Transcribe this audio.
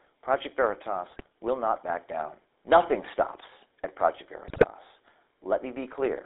Project Veritas will not back down. Nothing stops at Project Veritas. Let me be clear.